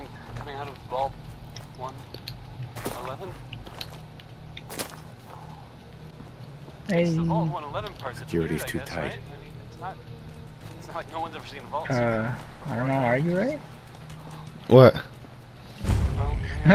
Hey. Security's too tight. Uh, I don't know. Are you right? What?